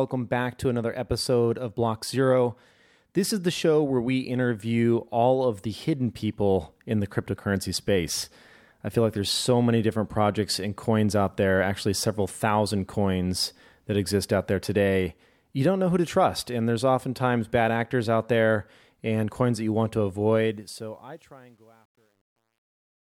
Welcome back to another episode of Block Zero. This is the show where we interview all of the hidden people in the cryptocurrency space. I feel like there's so many different projects and coins out there, actually, several thousand coins that exist out there today. You don't know who to trust, and there's oftentimes bad actors out there and coins that you want to avoid. So I try and go after and find the